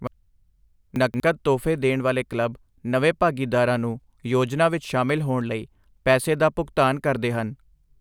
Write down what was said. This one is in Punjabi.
ਨਕਦ ਤੋਹਫ਼ੇ ਦੇਣ ਵਾਲੇ ਕਲੱਬ ਨਵੇਂ ਭਾਗੀਦਾਰਾਂ ਨੂੰ ਯੋਜਨਾ ਵਿੱਚ ਸ਼ਾਮਿਲ ਹੋਣ ਲਈ ਪੈਸੇ ਦਾ ਭੁਗਤਾਨ ਕਰਦੇ ਹਨ।